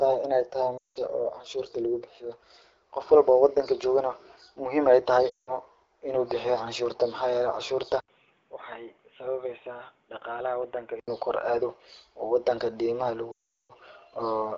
tahy inay tahay oo canshuurta lugu bixiyo. Qof walbo oo wadanka joogana muhiim ay tahay uu in uu bixiyo canshuurta. Maxaa yeelay canshuurta waxay sababaysaa dhaqaalaha wadanka in uu kor aado, wadanka deemaha lugu oo